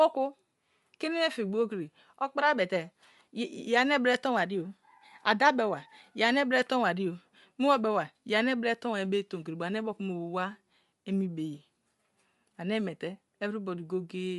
mokri kini me fi gboikiti okpra bite yen are bre ton wariyo, ada beba yeri and pire ton wanyo mibo bequa yeri are bre ton wari tounkini ane boku me bo wa aunibeye, ane milte everybody moku